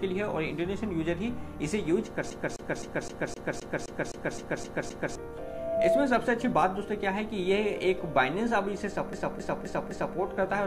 के लिए है और इंडोनेशियन यूजर ही इसे यूज कर हैं इसमें सबसे अच्छी बात दोस्तों क्या है कि ये एक बाइनेंस अब इसे सपोर्ट करता है और